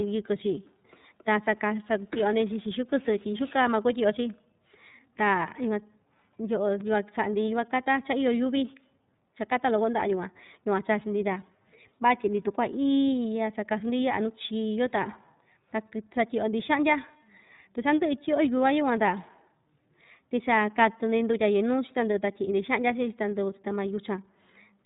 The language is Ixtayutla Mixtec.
yɨkɨ‑chi ta satyiꞌyo‑ndi chii‑chi xiuu kɨsɨ tyi xuu kaa makuu tyiꞌyo‑chi ta yukuan ndyoꞌo yukuan saꞌa‑ndi yuva taka cha iyo yuvi cha‑kata loko ndaꞌa yukuan yukuan chachi‑ndi ta vaꞌa tyiꞌi‑ndi tukua iya sakasun‑ndi yaꞌa nuu chio ta ta satyi‑yo‑ndi xaꞌndya tu cha indɨꞌɨ ityiꞌyo yuva yukuan ta kichaꞌa katɨ‑ndi ndutya yɨꞌɨ nuu‑chi ta ndɨꞌɨ ta tyiꞌi‑ndi xaꞌndya chiꞌi‑chi ta nduu‑chi tama yuchan